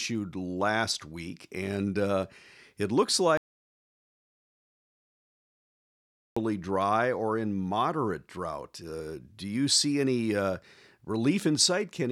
issued last week. And uh, it looks like abnormally dry or in moderate drought. Uh, do you see any uh, relief in sight, Kenny,